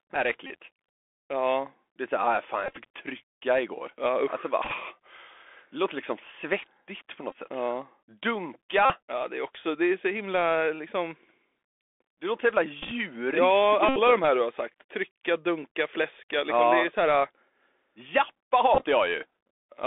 är äckligt. Ja. Det är såhär, ah, fan jag fick trycka igår. Ja, alltså bara, Det ah. låter liksom svettigt på något sätt. Ja. Dunka! Ja, det är också, det är så himla liksom... Det låter så jävla djuriskt. Ja, alla låter. de här du har sagt. Trycka, dunka, fläska, liksom ja. det är så här... Ah. Jappa hatar jag ju! Ja.